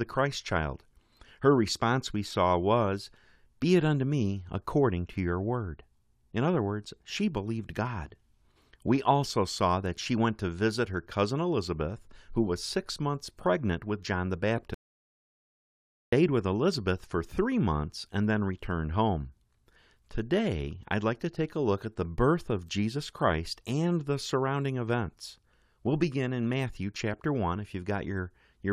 Christ child. Her response, we saw, was, Be it unto me according to your word. In other words, she believed God. We also saw that she went to visit her cousin Elizabeth, who was six months pregnant with John the Baptist. stayed with Elizabeth for three months and then returned home. Today, I'd like to take a look at the birth of Jesus Christ and the surrounding events. We'll begin in Matthew chapter 1. If you've got your, your